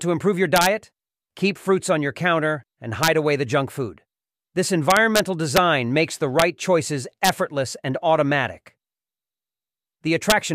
to improve your diet? Keep fruits on your counter and hide away the junk food. This environmental design makes the right choices effortless and automatic. The attraction